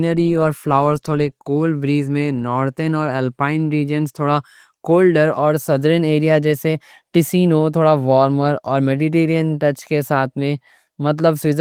گرینری اور فلاورز، تھوڑے کول بریز میں۔ نوردرن اور الپائن ریجنز تھوڑا کولڈر، اور سدرن ایریا جیسا ٹیسینو تھوڑا وارمر اور میڈیٹرین ٹچ کے ساتھ۔ مطلب